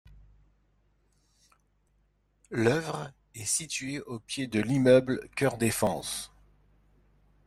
L'œuvre est située au pied de l'immeuble Cœur Défense.